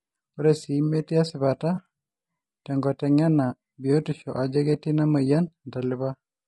ore sii metii esipata te enkotengena biotisho ajo ketii ina moyian entalipa